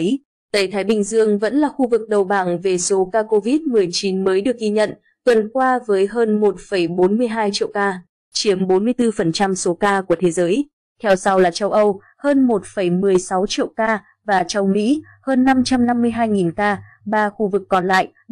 thấy Tây Thái Bình Dương vẫn là khu vực đầu bảng về số ca COVID-19 mới được ghi nhận tuần qua với hơn 1,42 triệu ca, chiếm 44% số ca của thế giới. Theo sau là châu Âu, hơn 1,16 triệu ca và châu Mỹ, hơn 552.000 ca, ba khu vực còn lại,